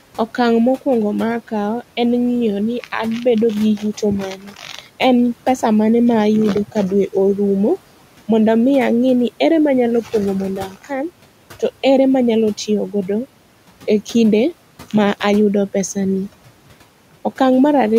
Okang mokuongo ma akaw en ngiyo ni abedo gi yuto moro. En pesa mane ma ayudo ka dwe orumo mondo mi angeni ere manyalo pongo mondo akan to ere manyalo tiyo godo ekinde ma ayudo pesani. Okang mar